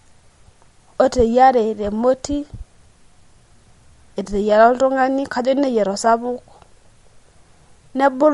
oteyiare temoti , eteyiera oltungani kajo neyier osapuk , nebulu